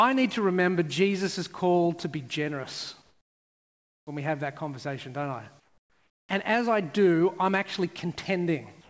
I need to remember Jesus' call to be generous when we have that conversation, don't I? And as I do, I'm actually contending.